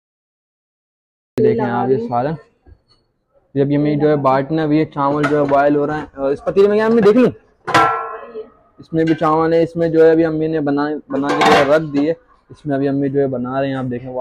ये देखें आप ये सालन जब ये अम्मी जो है बांटना भी है चावल जो है बॉयल हो रहा है इस पतीले में क्या अम्मी देख ली इसमें भी चावल है इसमें जो है अभी अम्मी ने बना बना के रख दिए इसमें अभी अम्मी जो है बना रहे हैं आप देखें